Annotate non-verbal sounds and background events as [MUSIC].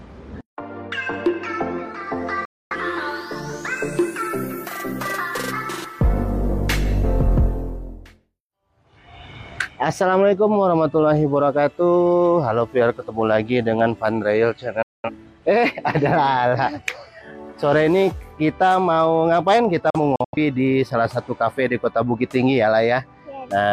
Assalamualaikum warahmatullahi wabarakatuh Halo biar ketemu lagi dengan Van Rail Channel Eh [LAUGHS] ada lala sore ini kita mau ngapain? Kita mau ngopi di salah satu kafe di Kota Bukit Tinggi ya lah ya. Nah,